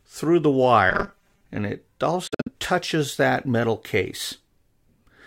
through the wire, and it all of a sudden touches that metal case.